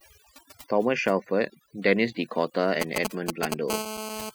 Thomas Shelford Denis D'Cotta and Edmund Blundell